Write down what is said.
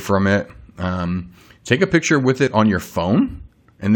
from it um, take a picture with it on your phone and